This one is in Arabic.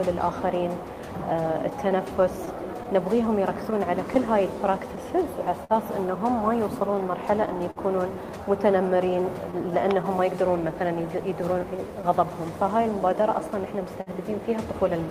الاخرين، آه، التنفس، نبغيهم يركزون على كل هاي البراكتسز على اساس انهم ما يوصلون مرحله ان يكونون متنمرين لانهم ما يقدرون مثلا يديرون غضبهم، فهاي المبادره اصلا احنا مستهدفين فيها الطفوله